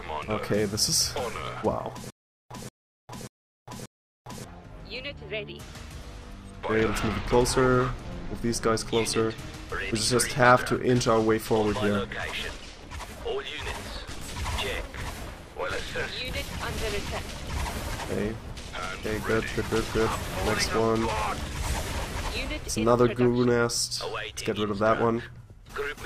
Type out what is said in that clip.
Commander. Okay, this is Honor. wow. Unit ready. Okay, let's move it closer. Move these guys closer. Unit we just have to inch our way forward here. Location. Okay. Okay, good, good, good, good. Next one. It's another guru nest. Let's get rid of that one.